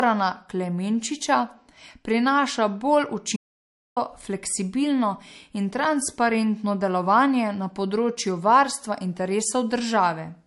Gorana Klemenčiča prinaša bolj učinkovito, fleksibilno in transparentno delovanje na področju varstva interesov države.